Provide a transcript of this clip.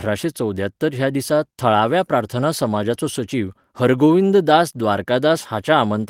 अठराशे चौद्यात्तर ह्या दिसा थळाव्या प्रार्थना समाजाचो सचीव हरगोविंद दास द्वारकादास हाच्या